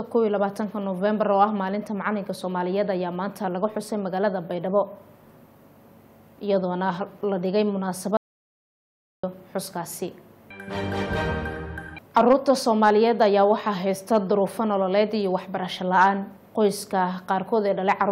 kooiyo labaatanka novembar oo ah maalinta macalinka soomaaliyeed ayaa maanta laga xusay magaalada baydhabo iyadoona la dhigay munaasabad xuskaasi caruurta soomaaliyeed ayaa waxaa haysta duruufo nololeed iyo waxbarasho la-aan qoyska qaarkood ee dhalay